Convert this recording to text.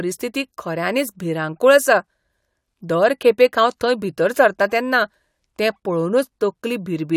परिस्थिती खऱ्यांनीच भिरांकूळ आसा. दर खेपेक हांव थंय भितर सरतां तेन्ना तें पळोवनच तकली भिरभिरता.